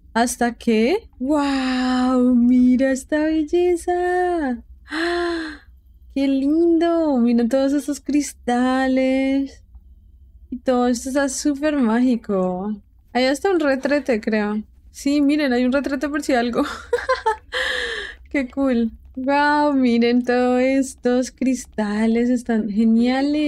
Hasta que... ¡Wow! Mira esta belleza. ¡Ah! ¡Qué lindo! Mira todos esos cristales. Y todo esto está súper mágico. Allá está un retrete, creo. Sí, miren, hay un retrete por si algo. ¡Qué cool! ¡Wow! Miren todos estos cristales, están